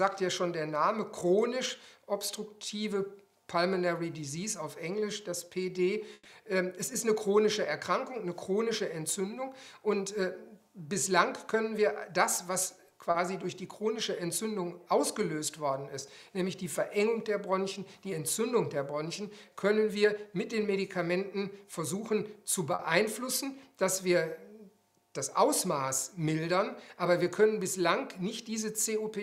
sagt ja schon der Name, chronisch obstruktive Pulmonary Disease auf Englisch, das PD. Ähm, es ist eine chronische Erkrankung, eine chronische Entzündung und äh, bislang können wir das, was quasi durch die chronische Entzündung ausgelöst worden ist, nämlich die Verengung der Bronchien, die Entzündung der Bronchien, können wir mit den Medikamenten versuchen zu beeinflussen, dass wir das Ausmaß mildern, aber wir können bislang nicht diese COPD